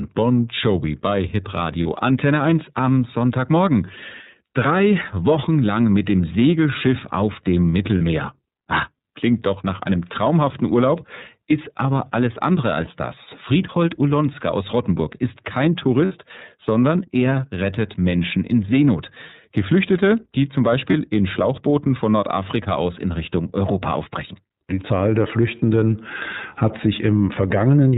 Bon Jovi bei Hitradio Antenne 1 am Sonntagmorgen. Drei Wochen lang mit dem Segelschiff auf dem Mittelmeer. Ah, klingt doch nach einem traumhaften Urlaub, ist aber alles andere als das. Friedhold Ulonska aus Rottenburg ist kein Tourist, sondern er rettet Menschen in Seenot. Geflüchtete, die zum Beispiel in Schlauchbooten von Nordafrika aus in Richtung Europa aufbrechen. Die Zahl der Flüchtenden hat sich im vergangenen